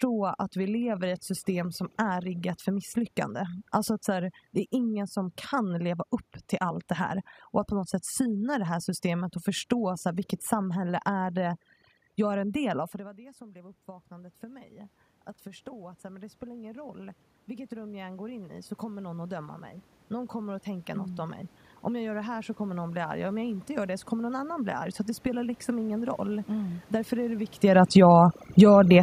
att vi lever i ett system som är riggat för misslyckande. Alltså att så här, det är ingen som kan leva upp till allt det här. Och att på något sätt syna det här systemet och förstå så här, vilket samhälle är det jag är en del av. För det var det som blev uppvaknandet för mig. Att förstå att så här, men det spelar ingen roll vilket rum jag än går in i så kommer någon att döma mig. Någon kommer att tänka mm. något om mig. Om jag gör det här så kommer någon bli arg. Om jag inte gör det så kommer någon annan bli arg. Så det spelar liksom ingen roll. Mm. Därför är det viktigare att jag gör det